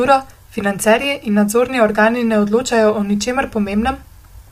kulturo, financerji in nadzorni organi ne odločajo o ničemer pomembnem?